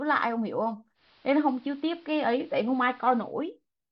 lại không hiểu không nên nó không chiếu tiếp cái ấy tại không ai coi nổi